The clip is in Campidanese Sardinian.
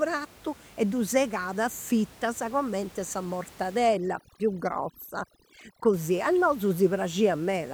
pratu e ddu segat a fitas cumenti sa mortadella, più grossa, così. A nosu si praxiat meda,